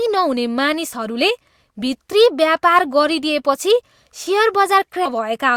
नहुने मानिसहरूले भित्री व्यापार गरिएदिएपछि सेयर बजार क्र्यास नभएकाहरू!